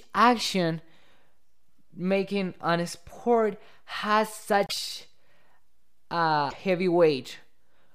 action making on a sport has such a heavy weight